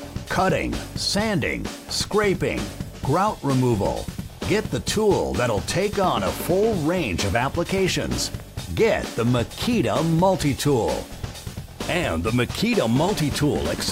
Cutting, sanding, scraping, grout removal. Get the tool that'll take on a full range of applications. Get the Makita Multi-Tool. And the Makita Multi-Tool